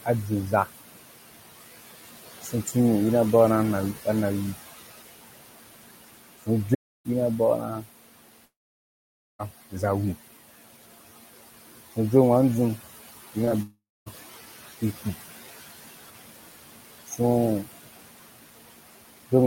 a jenza sun tsunyu in a ba’u dan a nawi, sun ina yi ba’u dan za ri, sun dʒwei wan dʒun in a yi hweku, sun dʒwei